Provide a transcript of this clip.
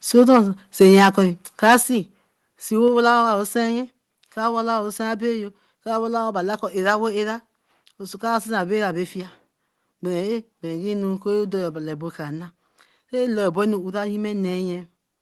siya sai so willa abae sai abbey yo. Ko awala ko era wo era sen abbey ra bae fia berenah ko aden abo kra na, ra loo obo wa nu be nee onee